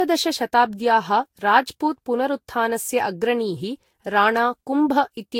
पञ्चदशशताब्द्याः राज्पुत् पुनरुत्थानस्य अग्रणीः राणा कुम्भ